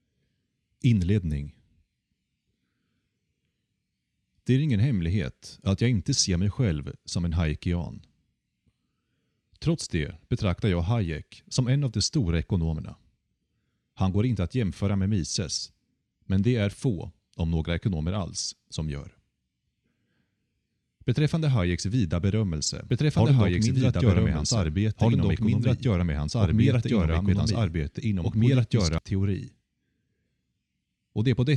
Inledning. Det är ingen hemlighet att jag inte ser mig själv som en Hayekian. Trots det betraktar jag Hayek som en av de stora ekonomerna. Han går inte att jämföra med Mises, men det är få, om några ekonomer alls, som gör. Beträffande Hayeks vida berömmelse har den dock mindre att göra med hans arbete inom ekonomi och mer att göra med hans arbete inom politisk teori och det är på detta